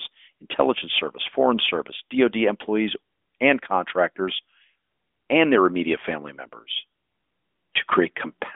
intelligence service, foreign service, DoD employees, and contractors, and their immediate family members to create compelling